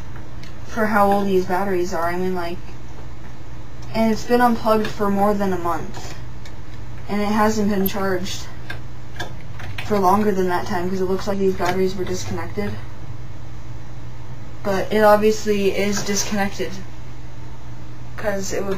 for how old these batteries are. I mean, like, and it's been unplugged for more than a month. And it hasn't been charged for longer than that time because it looks like these batteries were disconnected. But it obviously is disconnected because it would